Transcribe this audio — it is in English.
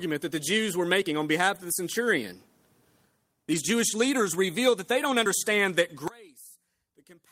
argument that the Jews were making on behalf of the centurion. These Jewish leaders reveal that they don't understand that grace, the compassion,